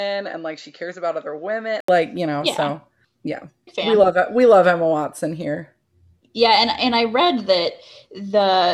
and like she cares about other women, like, you know, yeah. so yeah. Fan. We love it. We love Emma Watson here. Yeah, and and I read that the